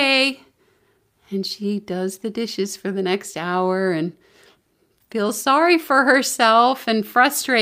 And she does the dishes for the next hour and feels sorry for herself and frustrated